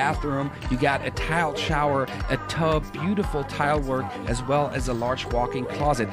bathroom. You got a tiled shower, a tub, beautiful tile work, as well as a large walk-in closet.